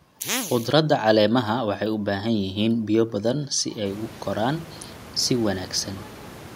Khudradda caleemaha waxay u baahan yihiin biyo badan si ay u koraan si wanaagsan.